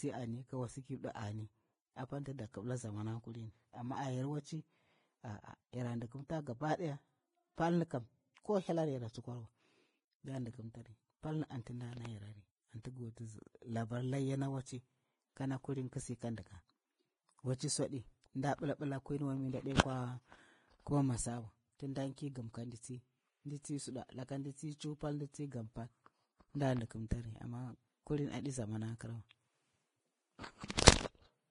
nɗa kibila zamani kuluni, amma a yar na watchi yar na nɗikimta pal ni ko hyelari yara tsukwar wa nɗa nɗikimtari, tin pol an ayaru, su adi nda bila kwui wami natian masawa, nda tsi suɗa, amma kulini aɗi namanir kriwa.